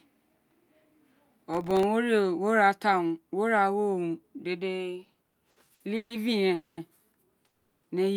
obon wo re o wo ra ta urun wo re o wo ra ta urun wo re gba waro urun dede ni